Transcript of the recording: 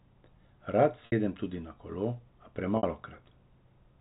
Rad sedem tudi na kolo, a premalokrat.